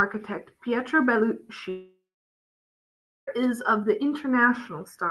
architect Pietro Belluschi, is of the International Style.